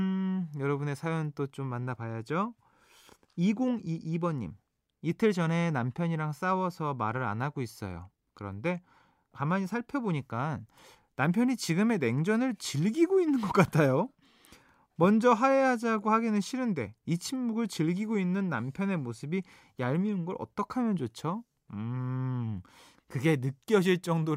음, 여러분의 사연 또 좀 만나봐야죠. 2022번님, 이틀 전에 남편이랑 싸워서 말을 안 하고 있어요. 그런데 가만히 살펴보니까 남편이 지금의 냉전을 즐기고 있는 것 같아요. 먼저 화해하자고 하기는 싫은데 이 침묵을 즐기고 있는 남편의 모습이 얄미운 걸 어떡하면 좋죠? 음, 그게 느껴질 정도로